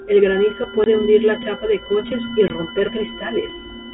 el granizo puede hundir la chapa de coches y ¡romper cristales!